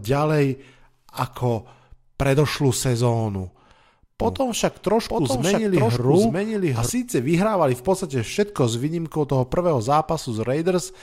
ďalej ako predošlú sezónu. Potom však trošku zmenili hru a síce vyhrávali v podstate všetko s výnimkou toho prvého zápasu z Raiders,